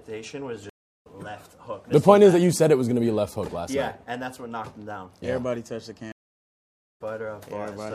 meditation was just a left hook. The point is that you said it was going to be a left hook last yeah, night. and that's what knocked him down. Everybody touch the canvas, fighter I've fought Everybody